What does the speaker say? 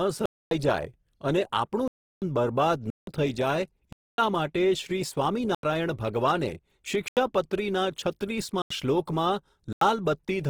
સર્જાઇ જાય, અને આપણું બરબાદ થઇ જાય, એટલા માટે શ્રી સ્વામિનારાયણ ભગવાને, શિક્ષાપત્રીના છત્રીસ માં શ્લોક માં, લાલબત્તી